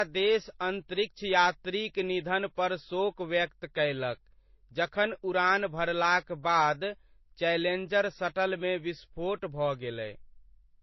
देश अंतरिक्ष यात्री क निधन पर शोक व्यक्त कएलक जखन उड़ान भरलाक बाद चैलेंजर शटलमे विस्फोट भऽ गेलै ।